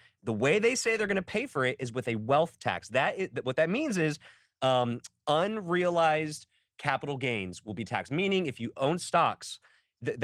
The way they say they're going to pay for it is with a wealth tax. That is, what that means is um, unrealized capital gains will be taxed. Meaning, if you own stocks, th-